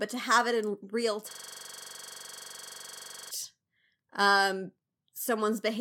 but to have it in real predict um, someone's